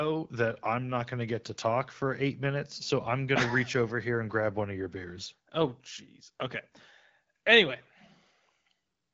know that I'm not going to get to talk for eight minutes, so I'm going to reach over here and grab one of your beers. Oh, jeez. Okay. Anyway,